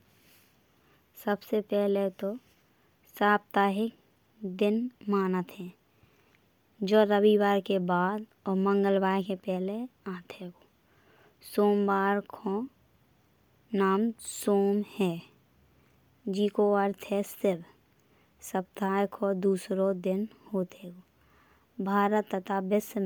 सबसे पहिले तो साप्ताहिक दिन मानत हैं। जो रविवार के बाद और मंगलवार के पहिले आठ हईंगो। सोमवार को नाम सोम है। जेको अर्थ हैब शिव सप्ताह को दुसरो दिन होत है। भारत तथा विश्व